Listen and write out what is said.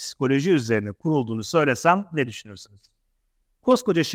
psikoloji üzerine kurulduğunu söylesem ne düşünürsünüz? Koskoca